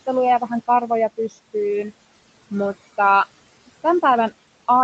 ja vähän karvoja pystyyn, mutta tämän päivän